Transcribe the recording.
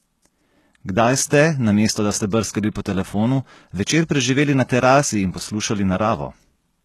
Kdaj ste, namesto da ste brskali po telefonu, večer preživeli na terasi in poslušali naravo?